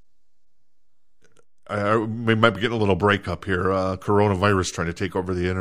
I, we might be getting a little break up here. Uh, coronavirus trying to take over the